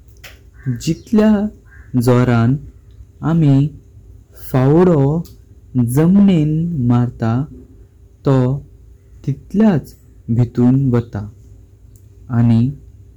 जितलेम जोरां आमी फावडो जामने मारता। तो तितल्याच भितून वाता आणी